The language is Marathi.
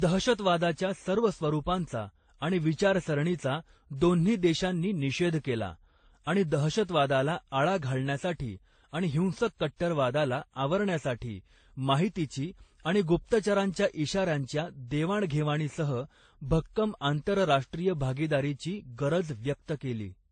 दहशतवादाच्या सर्व स्वरुपांचा आणि विचारसरणीचा दोन्ही देशांनी निषेध केला आणि दहशतवादाला आळा घालण्यासाठी आणि हिंसक कट्टरवादाला आवरण्यासाठी माहितीची आणि गुप्तचऱांच्या इशाऱ्यांच्या देवाणघेवाणीसह भक्कम आंतरराष्ट्रीय भागीदारीची गरज व्यक्त केली.